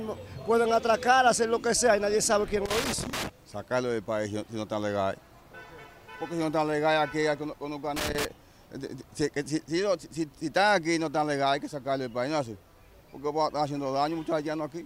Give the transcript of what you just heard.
pueden atracar, hacer lo que sea y nadie sabe quién lo hizo. Sacarlo del país si no está legal. Porque si no está legal aquí, si, si, si, están aquí y no están legal hay que sacarlo del país, Porque están haciendo daño muchos haitianos aquí.